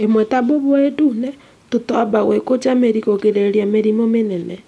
imwe ta bũĩbũĩ ndune, tũtomba, gũĩkũnja mĩri; kũrigĩrĩria mĩrimũ mĩrimũ mũnene